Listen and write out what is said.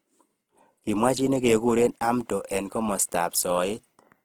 Kimwa chi nekekure Hamdo eng kimasta ab soet.